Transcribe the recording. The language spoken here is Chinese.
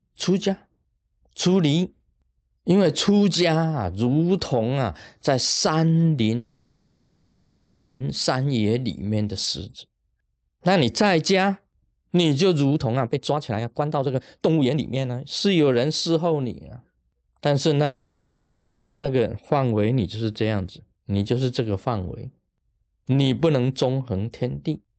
出家、出离。因为出家啊，如同啊在山林山野里面的狮子，那你在家，你就如同啊被抓起来啊关到这个动物园里面呢，是有人侍候你啊，但是那个范围你就是这样子，你就是这个范围，你不能纵横天地。